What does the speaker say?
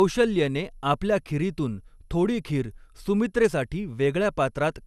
कौशल्येने आपल्या खिरीतून थोडी खीर सुमित्रेसाठी वेगळ्या पात्रात